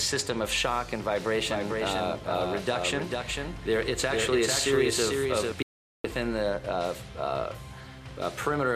system of shock and vibration uh, uh reduction. There, it's actually a series of, of within the uh, uh, perimeter